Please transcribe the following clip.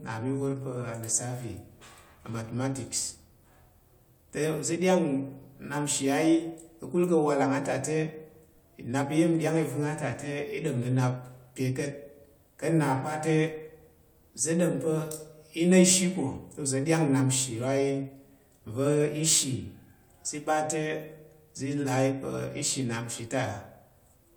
nna mi wor pa̱ a lisafi mathematics te uzi ɗyang nnap nshi a yi ka̱kul ka̱ awalang a ta te nnap iya̱m ɗyang ɗyang ivəng a ta te iɗyang nnap ɗyang ka̱t te uzi ɗyang nnap nshi iya̱m ɗyang ivəng a ta te iɗyang nnap kat ka̱ nna kpa te uze da̱r i pa̱ i na ishi ko ta uzi ɗyang nnap nshi nro a yi va̱ ishi uzi ɓa te i là a yi pa̱ ishi nnap shi ta